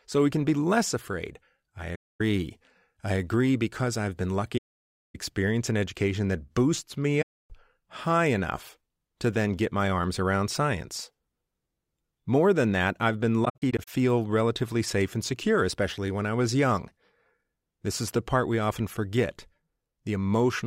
so we can be less afraid. I agree. I agree because I've been lucky experience and education that boosts me high enough to then get my arms around science. More than that, I've been lucky to feel relatively safe and secure, especially when I was young. This is the part we often forget the emotional